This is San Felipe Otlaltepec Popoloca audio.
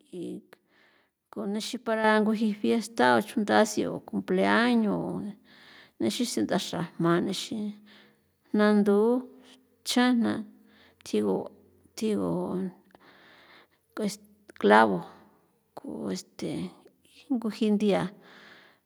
nth'i konixin parangui fiesta chondasi o c pleaños nixin si ndaxra jma nixin jnandu chajna thigu thigu kast clavo ku este ingujin nthia